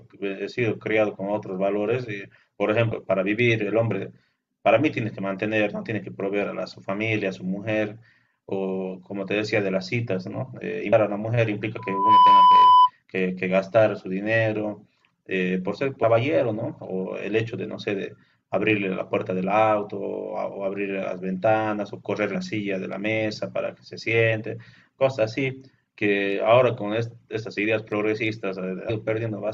he sido criado con otros valores y, por ejemplo, para vivir el hombre para mí tienes que mantener, ¿no? Tienes que proveer a, la- a su familia, a su mujer, o como te decía, de las citas, ¿no? Eh, invitar a la mujer implica que uno tenga que, que- que gastar su dinero, eh, por ser, por caballero, ¿no? O el hecho de, no sé, de abrirle la puerta del auto, o, a- o abrirle las ventanas, o correrle la silla de la mesa para que se siente, cosas así, que ahora con est- estas ideas progresistas eh, ido perdiendo